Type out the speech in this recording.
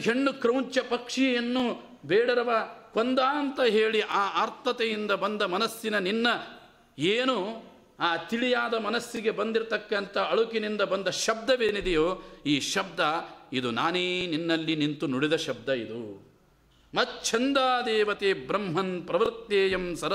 ಹೆಣ್ಣು ಕ್ರೌಂಚ ಪಕ್ಷಿಯನ್ನು ಬೇಡರವ ಕೊಂದ ಅಂತ ಹೇಳಿ ಆ ಆರ್ತತೆಯಿಂದ ಬಂದ ಮನಸ್ಸಿನ ನಿನ್ನ ಏನು ಆ ತಿಳಿಯಾದ ಮನಸ್ಸಿಗೆ ಬಂದಿರತಕ್ಕಂಥ ಅಳುಕಿನಿಂದ ಬಂದ ಶಬ್ದವೇನಿದೆಯೋ ಈ ಶಬ್ದ ಇದು ನಾನೇ ನಿನ್ನಲ್ಲಿ ನಿಂತು ನುಡಿದ ಶಬ್ದ ಇದು ಮಚ್ಛಂದಾದೇವತೆ ಬ್ರಹ್ಮನ್ ಪ್ರವೃತ್ತೇಯಂ